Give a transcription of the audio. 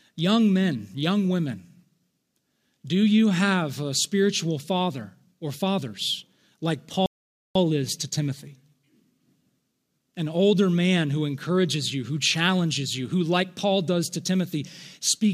Young men, young women, do you have a spiritual father or fathers like Paul is to Timothy? An older man who encourages you, who challenges you, who, like Paul does to Timothy, speaks